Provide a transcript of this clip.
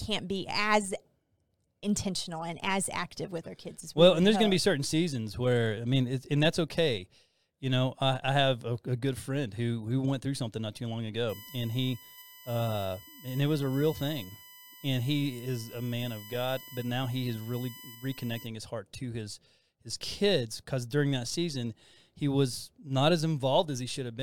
can't be as intentional and as active with our kids as we well. And there's going to be certain seasons where I mean, and that's okay. You know, I, I have a, a, good friend who who went through something not too long ago, and he uh, and it was a real thing. And he is a man of God, but now he is really reconnecting his heart to his his kids because during that season he was not as involved as he should have